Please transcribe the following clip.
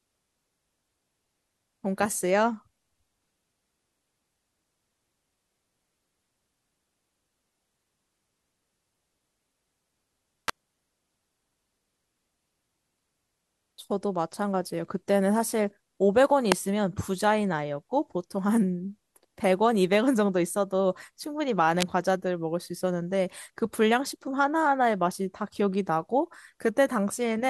돈가스요? 저도 마찬가지예요. 그때는 사실 500원이 있으면 부자인 아이였고 보통 한 100원, 200원 정도 있어도 충분히 많은 과자들을 먹을 수 있었는데 그 불량식품 하나하나의 맛이 다 기억이 나고 그때 당시에는